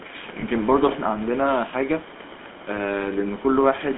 يمكن برضو احنا عندنا حاجة آه لأن كل واحد